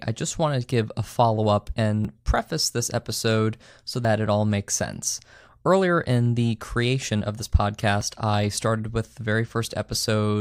I just want to give a follow up and preface this episode so that it all makes sense. Earlier in the creation of this podcast, I started with the very first episode